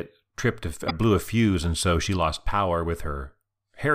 it tripped a, blew a fuse, and so she lost power with her hair